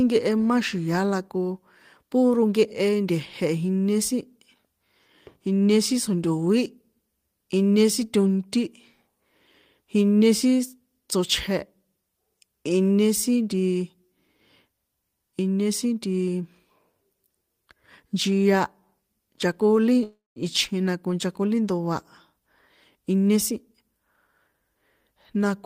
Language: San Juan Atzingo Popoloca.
nkehe má xi̱a la ko, puro nkehe nte̱je̱ jinie sin, inie sin tsjo̱nto̱í, inie sin tontí, jinie sin tsochje, inie sin ntiii, inie sin ntiii, nchia, nchakolí ichjin na ko nchakolí ndoa, inie sin, na